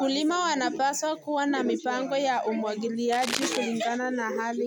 Wakulima wanapaswa kuwa na mipango ya umwagiliaji kulingana na hali